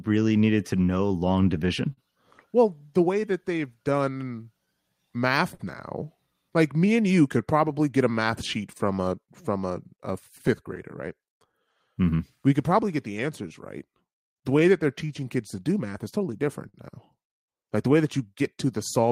really needed to know long division? Well, the way that they've done math now. Like me and you could probably get a math sheet from a from a, a fifth grader, right? Mm-hmm. We could probably get the answers right. The way that they're teaching kids to do math is totally different now. Like the way that you get to the solving